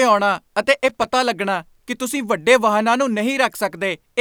ਆਉਣਾ ਅਤੇ ਇਹ ਪਤਾ ਲੱਗਣਾ ਕਿ ਤੁਸੀਂ ਵੱਡੇ ਵਾਹਨਾਂ ਨੂੰ ਨਹੀਂ ਰੱਖ ਸਕਦੇ